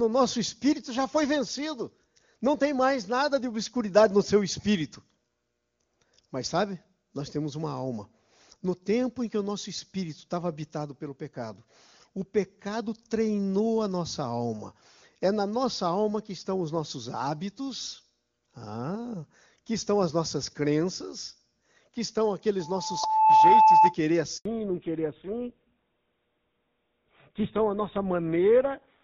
no nosso espírito já foi vencido. Não tem mais nada de obscuridade no seu espírito. Mas sabe? nós temos uma alma. No tempo em que o nosso espírito estava habitado pelo pecado, o pecado treinou a nossa alma. É na nossa alma que estão os nossos hábitos, ah, que estão as nossas crenças, que estão aqueles nossos jeitos de querer assim, não querer assim, que estão a nossa maneira